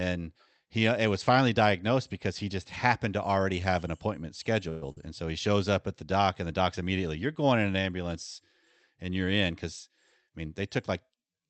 and he it was finally diagnosed because he just happened to already have an appointment scheduled and so he shows up at the doc and the doc's immediately you're going in an ambulance and you're in because i mean they took like